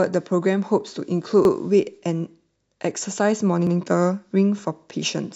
the programme hopes to include weight and exercise monitoring for patients